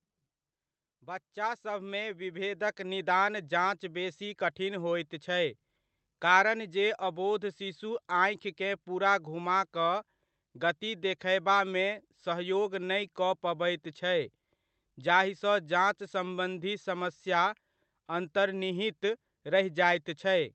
बच्चासभमे, विभेदक निदान जाञ्च बेसी कठिन होइत छै, कारणजे अबोध शिशु आँखिकेँ पूरा घुमा कऽ गति देखयबामे सहयोग नहि कऽ पबैत छै जाहिसँ जाञ्च सम्बन्धी समस्या अन्तर्निहित रहि जाइत छै।